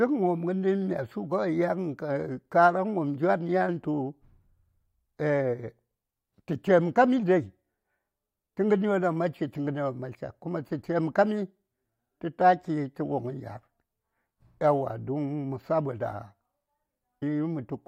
﻿Tsəngən wopm yan ŋəni dai myasu karagən wopm djwan yan to chitu tə taimake mi tə ŋərwon ɗaŋ ma chi tə ŋərwon ɗaŋ ma tlya kuma tə taimakami tə taki tə wuŋ ya:r yauwa don saboda mə tu